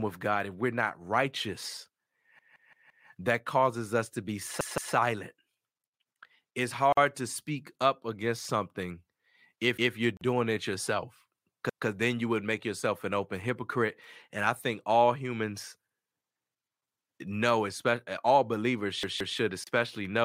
with God, if we're not righteous, that causes us to be silent. It's hard to speak up against something if you're doing it yourself, because then you would make yourself an open hypocrite. And I think all humans know, especially all believers should especially know